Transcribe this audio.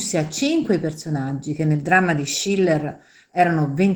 a cinque i personaggi che nel dramma di Schiller erano